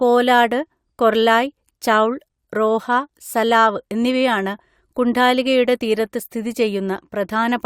കോലാട്, കൊർലായ്, ചൗൾ, റോഹ, സലാവ് എന്നിവയാണ് കുണ്ഡാലികയുടെ തീരത്ത് സ്ഥിതി ചെയ്യുന്ന പ്രധാന